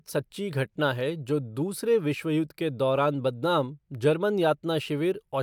सच्ची घटना है जो दूसरे विश्वयुद्ध के दौरान बदनाम जर्मन यातना शिविर